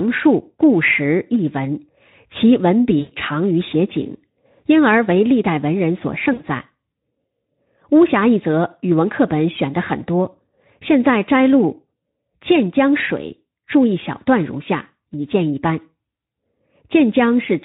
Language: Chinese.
述故实、译文，其文笔长于写景，因而为历代文人所盛赞。《巫峡》一则语文课本选的很多，现在摘录《建江水》注一小段如下，以见一般。建江是